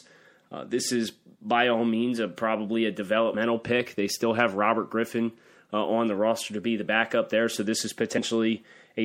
Uh, this is by all means a, probably a developmental pick. They still have Robert Griffin uh, on the roster to be the backup there, so this is potentially a